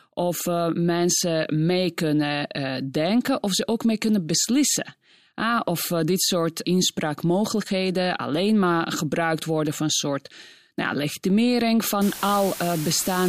of eh, mensen mee kunnen eh, denken of ze ook mee kunnen beslissen. Ah, of eh, dit soort inspraakmogelijkheden alleen maar gebruikt worden van soort nou, legitimering van al bestaande